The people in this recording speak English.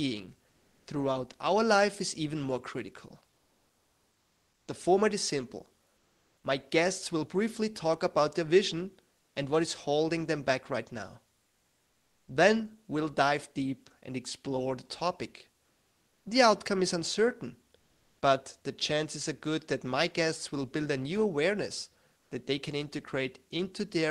being, throughout our life is even more critical. The format is simple. My guests will briefly talk about their vision and what is holding them back right now. Then we'll dive deep and explore the topic. The outcome is uncertain, but the chances are good that my guests will build a new awareness that they can integrate into their